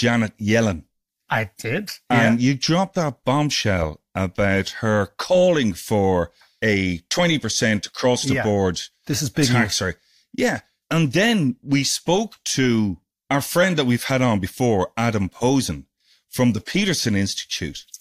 Janet Yellen. I did. And yeah. you dropped that bombshell about her calling for a 20% across the yeah. board this is big tax Yeah. And then we spoke to our friend that we've had on before, Adam Posen from the Peterson Institute.